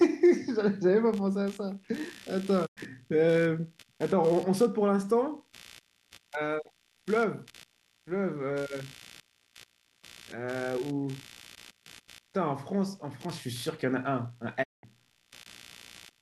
J'avais j'avais pas pensé à ça. Attends. Euh, Attends, on, on saute pour l'instant. Euh, Fleuve, fleuve. euh, euh, ou... Putain, en France, en France, je suis sûr qu'il y en a un, un